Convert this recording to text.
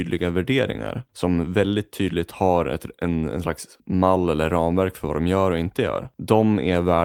tydliga värderingar, som väldigt tydligt har ett, en, en slags mall eller ramverk för vad de gör och inte gör, de är värda